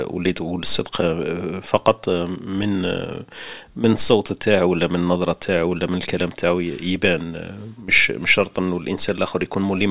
واللي تقول الصدق آه، فقط آه، من من الصوت تاعو ولا من النظره تاعو ولا من الكلام تاعو يبان مش مش شرط انه الانسان الاخر يكون ملم